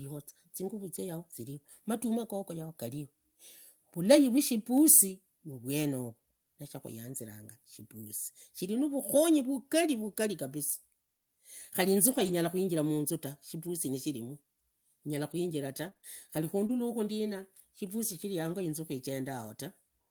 vava. Ndakhalolakhu ndiono ndole vatalii khali vafwananga, ndole khu khuri vayendanga, khuri viremakhu khunyanza vavorerikhu hoo verema ndina, ndoleleza ihale shichira nuwisunda haimbi ulagwamu, ndoleleza ihale shichira vatalii vamanya khuri vazizaamu. Sindakhagulakhu vindu viweneyo khari zinguvu, mucherejo, vindu minazi, ngulekhu ndize nejo inu khu khari vandu